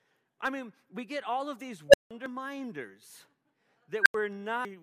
I mean, we get all of these wonderful reminders that we're not we,